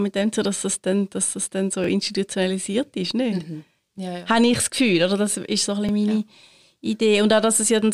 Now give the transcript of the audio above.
mit dem zu, dass das dann, dass das dann so institutionalisiert ist, nicht? Mhm. Ja, ja. Habe ich das Gefühl, oder? Das ist so ein bisschen meine ja. Idee. Und auch, dass es ja dann